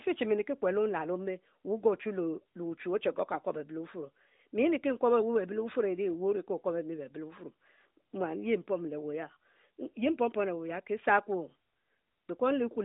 e'fe che mi miki kuel nlal le ome wuchu, oche kuoba bebe le wuchu mi nii ki mkuo eweh bebe le wufuro eri we ori ke okuobemi laba yi mpomo le we ya, yi mpomo le weh ya kizar because nlekue